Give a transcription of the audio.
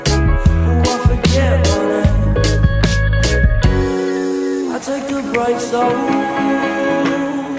take the breaks soul